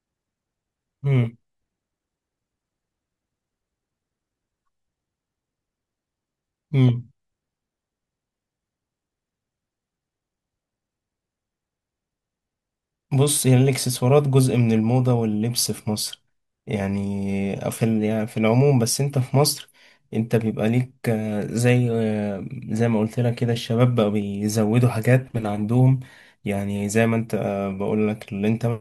امم بص هي الاكسسوارات جزء من الموضة واللبس في مصر يعني في ال- يعني في العموم بس انت في مصر انت بيبقى ليك آه، زي آه، زي ما قلت لك كده الشباب بقى بيزودوا حاجات من عندهم يعني زي ما انت بقول لك اللي انت